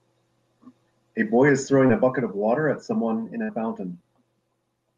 A boy is throwing a bucket of water at someone in a fountain.